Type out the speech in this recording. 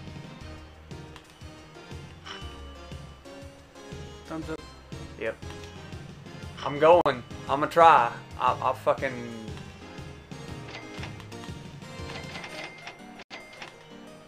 Thumbs up. Yep. I'm going. I'm gonna try. I'll, I'll fucking.